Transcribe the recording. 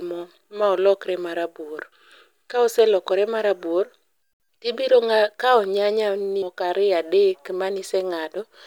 mo ma olokre ma rabuor. Ka oselokore marabuor, tibiro kawo nyanya ni moko ariyo, adek maniseng'ado,